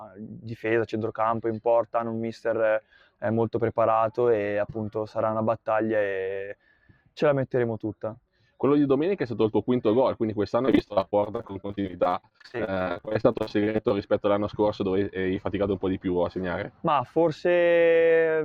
difesa, centrocampo, in porta, hanno un mister eh, molto preparato e appunto sarà una battaglia e ce la metteremo tutta. Quello di domenica è stato il tuo quinto gol, quindi quest'anno hai visto la porta con continuità. Sì. Eh, qual è stato il segreto rispetto all'anno scorso dove hai faticato un po' di più a segnare? Ma forse mh,